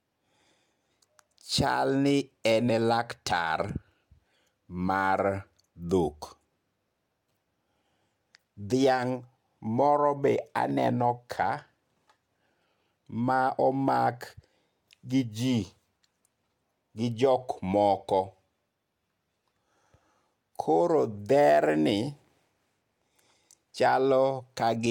chal ni ene laktar mar dhok. Dhiang' moro be aneno ka ma omak gi ji gi jok moko. Koro dher ni chalo kagima